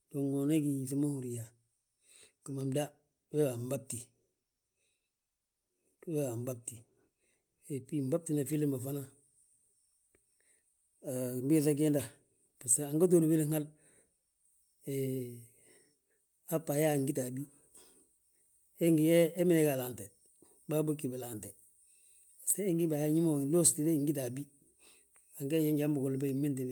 Dong ŋoon he gí yíŧi ma húrin yaa, gimanda wee wi anbabti, wee wa anbabti. Ebii mbabti filli ma fana, ha a ginbiiŧa giinda, baso ange toodi wilin hal, hee, haa bbaa yaa ngita a bi. He ngi yaaye, he mida ga alaante, bâa bógi bilaante, ñe ngi yaaye hinoo si ngita a bi, ange gí njan bigolla bége, mbintin